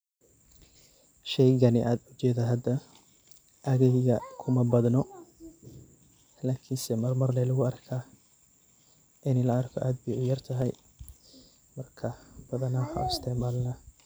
Sheygani ad ujedo hada aageyga kumabadno, lakinse marmar le luguarkaah. In laarko ad bay uyartahay, marka badanaa waxan uisticmalna